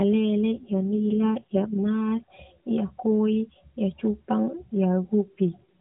lele, i'a nila, i'a mas, i'a koi, i'a cupang, i'a gupi.